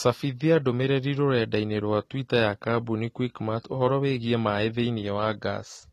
cabithia ndũmĩrĩri rũrenda-inī rũa tũita ya kambuni quickmart ũhoro wĩĩgĩĩ maĩ thĩinĩ wa gas